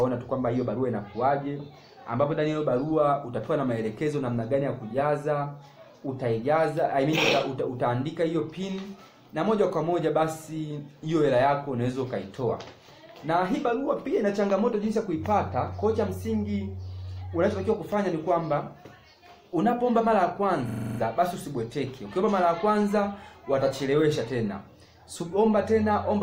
tu kwamba hiyo barua inakuaje, ambapo ndani ya hiyo barua utapewa na maelekezo namna gani ya kujaza utaijaza I mean, uta, uta, utaandika hiyo pin na moja kwa moja basi hiyo hela yako unaweza ukaitoa na hii barua pia ina changamoto jinsi ya kuipata kocha msingi unachotakiwa kufanya ni kwamba unapoomba mara ya kwanza basi usibweteke ukiomba mara ya kwanza watachelewesha tena omba tena omba